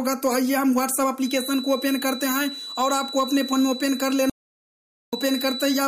होगा तो आइए हम व्हाट्सअप अप्लीकेशन को ओपन करते हैं और आपको अपने फोन में ओपन कर लेना ओपन करते ही आप